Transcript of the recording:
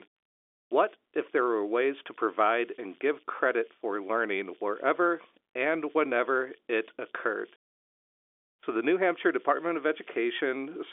What if there were ways to provide and give credit for learning wherever and whenever it occurred? So, the New Hampshire Department of Education set